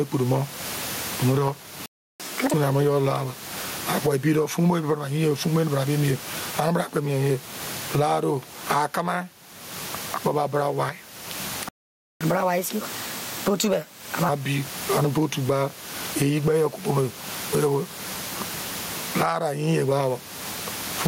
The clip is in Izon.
warii duo su̱ọ. Aa kamai, akpọ ba ani duobotu gba abauma komu nana yọ a bo